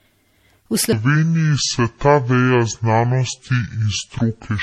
V Sloveniji se ta veja znanosti in stroke